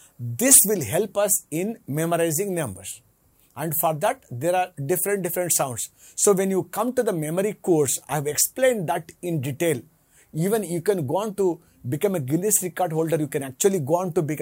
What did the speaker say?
This will help us in memorizing numbers and for that there are different different sounds so when you come to the memory course i have explained that in detail even you can go on to become a guinness record holder you can actually go on to